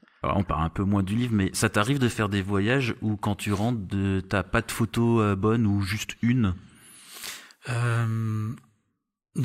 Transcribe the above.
on parle un peu moins du livre, mais ça t'arrive de faire des voyages où quand tu rentres, de, t'as pas de photos bonnes euh, bonne ou juste une euh,